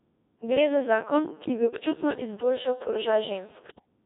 Gre za zakon, ki bi občutno izboljšal položaj žensk.